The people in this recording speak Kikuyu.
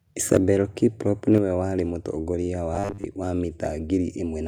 Asbel Kiprop nĩ we warĩ mũtongoria wa thĩ wa mita ngiri imwe na